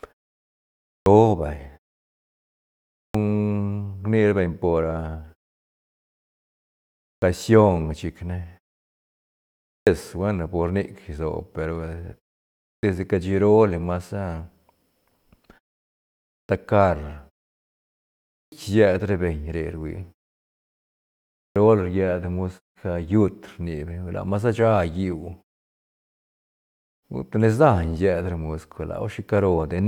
roo vay segun rni ra beñ por vacación chic ne ves buena por nic soib pe ru desde cashi rooli masa chin car sied ra beñ re ruia chic roli ried ra musc yutl rni beñ huila masa sha lliú uta nes daiñ sied ra musc huila os shicaro de ni